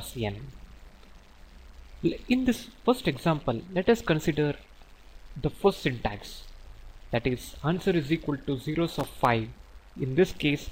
n. In this first example, let us consider the first syntax that is answer is equal to zeros of 5 in this case